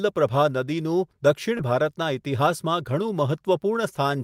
મલ્લપ્રભા નદીનું દક્ષિણ ભારતના ઈતિહાસમાં ઘણું મહત્ત્વપૂર્ણ સ્થાન